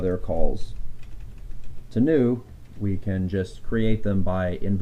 other calls to new. We can just create them by